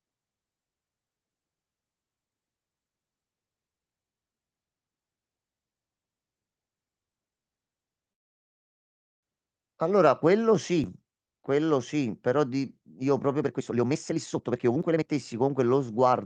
Allora, quello sì, quello sì, però di- io proprio per questo le ho messe lì sotto perché ovunque le mettessi, comunque lo sguardo